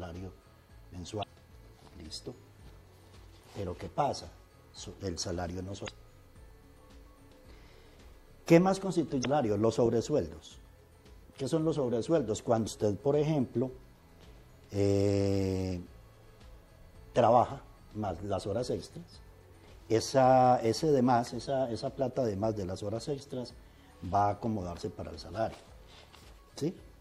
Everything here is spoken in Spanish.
salario mensual. Listo. Pero ¿qué pasa? El salario no eso. ¿Qué más constituye salario? Los sobresueldos. ¿Qué son los sobresueldos? Cuando usted, por ejemplo, eh, trabaja más las horas extras, esa, ese más, esa, esa plata de más de las horas extras va a acomodarse para el salario. ¿Sí?